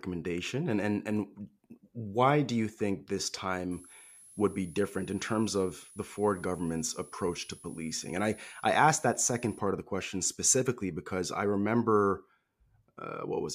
recommendation and and and why do you think this time would be different in terms of the Ford government's approach to policing? And I, I asked that second part of the question specifically because I remember, uh, what was